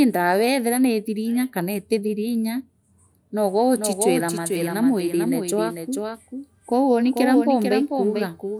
dawa ee ethira niethiri inya kana itithiri inya noogwe uuchichuira matrina mwirine jwaku kou lilini kiria mpumba ii kuuga